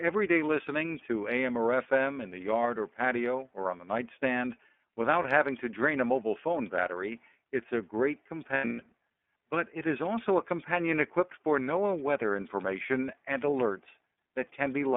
everyday listening to AM or FM in the yard or patio or on the nightstand without having to drain a mobile phone battery, it's a great companion. But it is also a companion equipped for NOAA weather information and alerts that can be